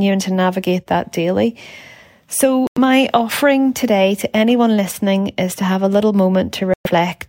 to navigate that daily. So, my offering today to anyone listening is to have a little moment to reflect